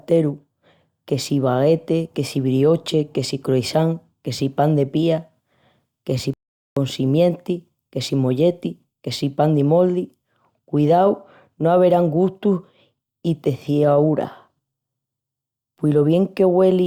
folasterus, que si baguette, que si brioche, que si croissants, que si pan de pita, que si con simientis, que si molletis, que si pan de moldi.... Cudiau no averán gustus i teciúras! Pui lo bien que güeli